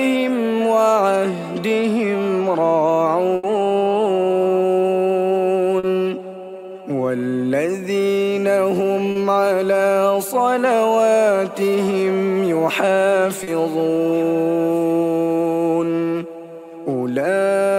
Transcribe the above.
وعهدهم راعون صلواتهم يحافظون